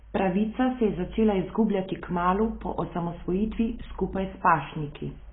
Pravica se je začela izgubljati kmalu po osamosvojitvi skupaj s pašniki.